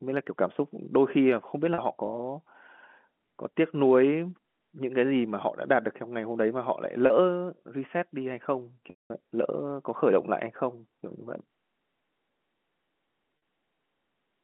mới là kiểu cảm xúc đôi khi là không biết là họ có có tiếc nuối những cái gì mà họ đã đạt được trong ngày hôm đấy mà họ lại lỡ reset đi hay không kiểu vậy lỡ có khởi động lại hay không kiểu như vậy